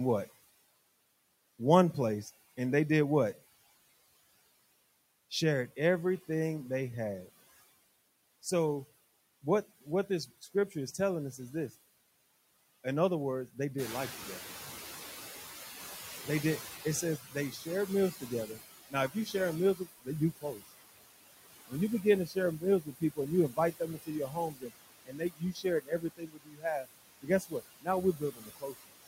what? One place. And they did what? Shared everything they had. So, what, what this scripture is telling us is this. In other words, they did life together. They did. It says they shared meals together. Now, if you share meals with you close. When you begin to share meals with people and you invite them into your homes and, and they you sharing everything with you have, guess what? Now we're building a closeness.